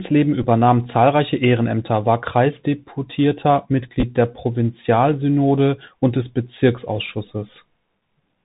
Alvensleben übernahm zahlreiche Ehrenämter, war Kreisdeputierter, Mitglied der Provinzialsynode und des Bezirksausschusses.